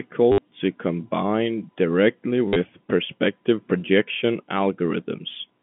difficult to combine directly with perspective projection algorithms.